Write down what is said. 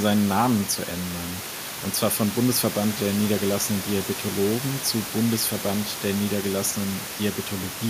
seinen Namen zu ändern. Und zwar von Bundesverband der niedergelassenen Diabetologen zu Bundesverband der niedergelassenen Diabetologie.